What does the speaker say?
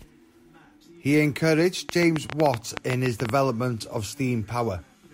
He encouraged James Watt in his development of steam power.